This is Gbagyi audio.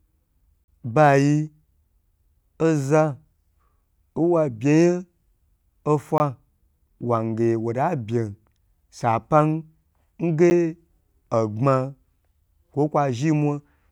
bayi oza owa beyan ofa wange wofa bye sapan nge ogbma kwo kwa zhi mwa